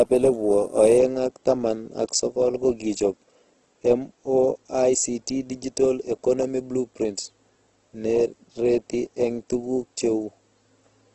elebu oeng ak taman ak sokol ko kichob MoICT Digital Economy Blueprint nereti eng tuguk cheu